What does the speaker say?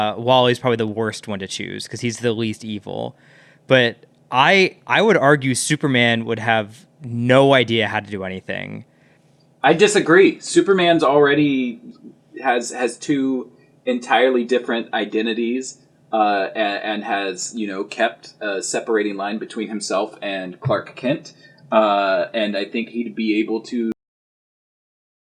Wally's probably the worst one to choose because he's the least evil. But I I would argue Superman would have no idea how to do anything. I disagree. Superman's already has has two entirely different identities uh, and, and, has you know kept a separating line between himself and Clark Kent. Uh, and I think he'd be able to,